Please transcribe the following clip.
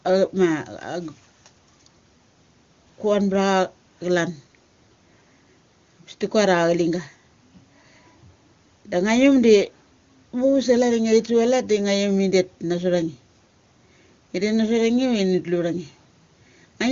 auk ma kuan btha cha chalan. Sta kuaria chaling ga. Da ngiom de muchus da chalan ia ngia theth sa va lat da ngaiom indet na sot ange. In det na sot angne va ini hu utha nge. Ngaiom